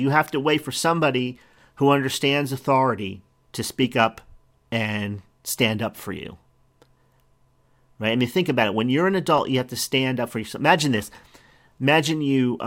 you have to wait for somebody who understands authority to speak up and stand up for you. Right? I mean, think about it. When you're an adult, you have to stand up for yourself. Imagine this. Imagine you